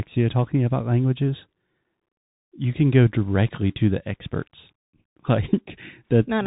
Alexia talking about languages, you can go directly to the experts. Like that, no,